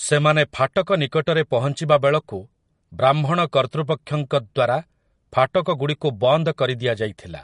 ସେମାନେ ଫାଟକ ନିକଟରେ ପହଞ୍ଚିବା ବେଳକୁ ବ୍ରାହ୍ମଣ କର୍ତ୍ତୃପକ୍ଷଙ୍କ ଦ୍ୱାରା ଫାଟକଗୁଡ଼ିକୁ ବନ୍ଦ କରି ଦିଆଯାଇଥିଲା ।